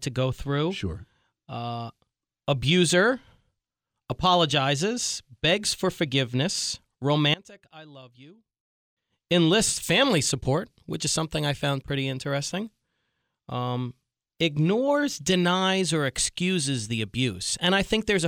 to go through. Sure. Uh, abuser apologizes, begs for forgiveness, romantic, I love you, enlists family support, which is something I found pretty interesting um, ignores, denies, or excuses the abuse. And I think there's a